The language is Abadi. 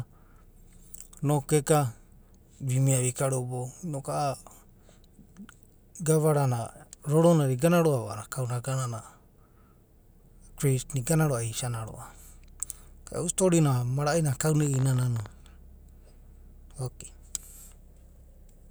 nokueka vimia vikarubou inoku a'a gavarana roronada igana ro'ava a'ana kauna aganana kris na, igana ro'a isana ro'ava. E'u storina marai nana kaunana i'inanano okei.